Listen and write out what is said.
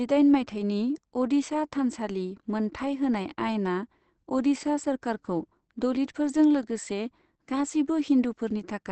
ब्रैजिदाइन मायथाइनि अडिशा थानसालि मोनथाय होनाय आइना अडिशा सोरखारखौ दलितफोरजों लोगोसे गासैबो हिन्दुफोरनि थाखाय